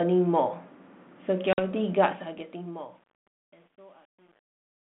earning more security guards are getting more and so are cleaners